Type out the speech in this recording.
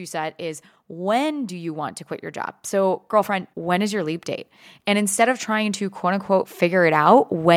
set is when do you want to quit your job? So, girlfriend, when is your leap date? And instead of trying to quote unquote figure it out when